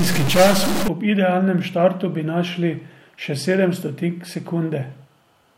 čas, ob idealnem štartu bi našli še sedem stotink sekunde.